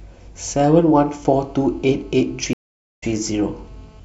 seven one four two eight eight three three Zero